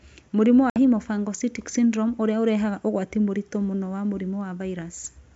Mũrimũ wa hemophagocytic syndrome ũrĩa ũrehaga ũgwati mũritũ mũno wa mũrimũ wa virus.